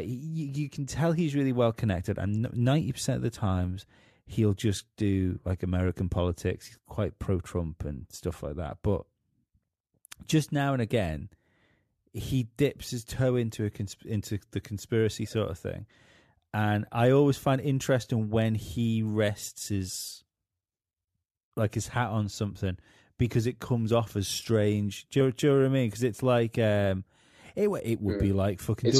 You, you, can tell he's really well connected, and ninety percent of the times he'll just do like American politics. He's quite pro Trump and stuff like that. But just now and again, he dips his toe into a consp- into the conspiracy sort of thing and I always find interesting when he rests his like his hat on something because it comes off as strange. Do you, do you know what I mean? Because it's like um, it it would mm. be hmm. like fucking. It's